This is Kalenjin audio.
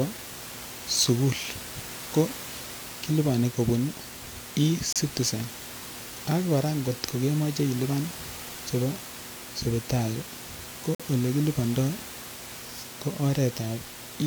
sugul. Ko kiliponi kobun E-Citizen ak kora ngot ko kemoche ilipan chebo sipitali ko kora ole kilipondo ko oret ab